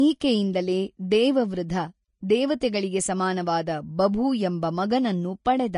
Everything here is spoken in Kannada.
ಈಕೆಯಿಂದಲೇ ದೇವವೃಧ ದೇವತೆಗಳಿಗೆ ಸಮಾನವಾದ ಬಭು ಎಂಬ ಮಗನನ್ನು ಪಡೆದ.